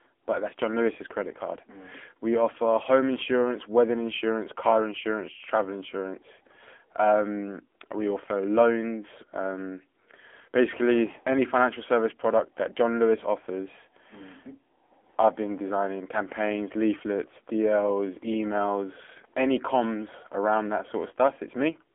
but that's John Lewis's credit card. Mm. We offer home insurance, wedding insurance, car insurance, travel insurance. Um, we offer loans, um, basically any financial service product that John Lewis offers. Mm-hmm. I've been designing campaigns, leaflets, DLs, emails, any comms around that sort of stuff. It's me,